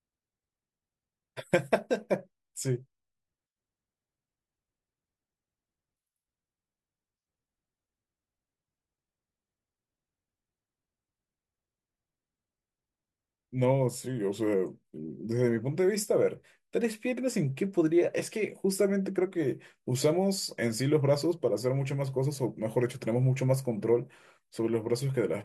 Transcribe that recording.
sí. No, sí, o sea, desde mi punto de vista, a ver, tres piernas en qué podría, es que justamente creo que usamos en sí los brazos para hacer muchas más cosas, o mejor dicho, tenemos mucho más control sobre los brazos que de las